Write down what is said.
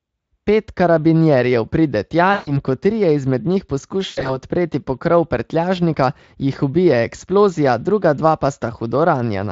Pet karabinjerjev pride tja, ko trije izmed njih poskušajo odpreti pokrov prtljažnika, jih ubije eksplozija, druga dva pa sta hudo ranjena.